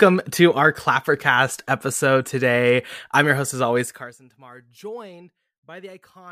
welcome to our Clappercast episode today. I'm your host, as always, Carson Timar, joined by the iconic